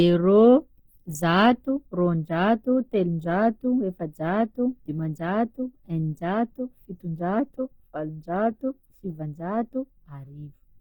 Zero, zato, roan-jato, telon-jato, efa-jato, diman-jato, enin-jato, fiton-jato, valon-jato, sivan-jato, arivo.